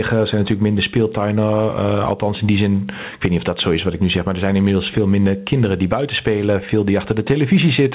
bewegen. zijn natuurlijk minder speeltuinen. althans, in die zin, ik weet niet of dat zo is wat ik nu zeg, maar er zijn inmiddels veel minder kinderen die buiten spelen. Veel die achter de televisie zitten.